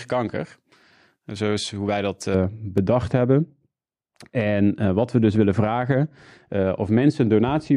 kanker. Zo is hoe wij dat eh, bedacht hebben. En eh, wat we dus willen vragen, eh, of mensen een donatie